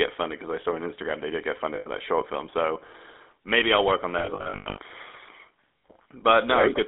get funded because I saw on Instagram they did get funded that short film. So maybe I'll work on theirs. I don't know. But no, right. it was good